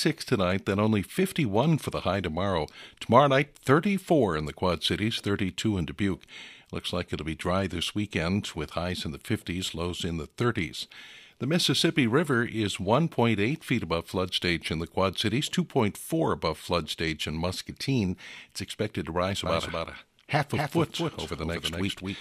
tonight, then only 51 for the high tomorrow. Tomorrow night, 34 in the Quad Cities, 32 in Dubuque. Looks like it'll be dry this weekend with highs in the 50s, lows in the 30s. The Mississippi River is 1.8 feet above flood stage in the Quad Cities, 2.4 above flood stage in Muscatine. It's expected to rise about a half a foot over the next week.